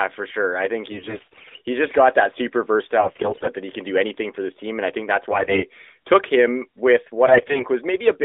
for sure. I think he's just he's just got that super versatile skill set that he can do anything for this team, and I think that's why they took him with what I think was maybe a bit